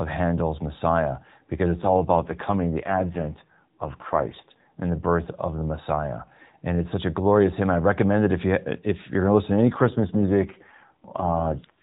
of Handel's Messiah, because it's all about the coming, the advent of Christ and the birth of the Messiah. And it's such a glorious hymn. I recommend it if, you, if you're going to listen to any Christmas music uh,